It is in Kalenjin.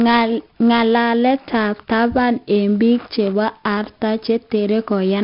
Ng'alalet ab taban eng biik chebo erta che ter koyanat?